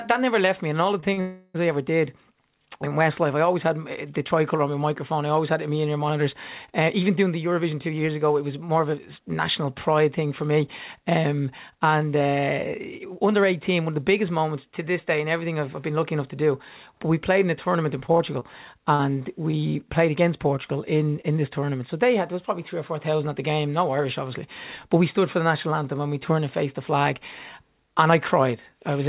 that never left me. And all the things I ever did, in Westlife, I always had eh, the tricolour on my microphone. I always had it in my in-ear monitors. Uh, even doing the Eurovision two years ago, it was more of a national pride thing for me. Um, and uh, under 18, one of the biggest moments to this day and everything I've, I've, been lucky enough to do, but we played in a tournament in Portugal and we played against Portugal in, in this tournament. So they had, there was probably three or 4,000 at the game, no Irish, obviously, but we stood for the national anthem and we turned and faced the flag. And I cried. I was